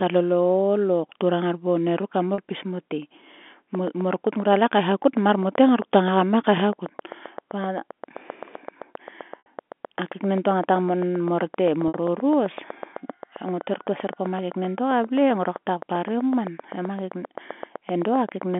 lol o ool o kturang ngar pum o nieruk kam ol kpis mote. Mor kut ngruare kaeha kut. mar mote ngar ktua ngai kam ngai kaeha kut. Va a keknen to ngata mon mor te mor o ros. ngot her ktua serpgan a keknen to ka vle he. Ngror kta parem kman. Em a keknen to edo a keknento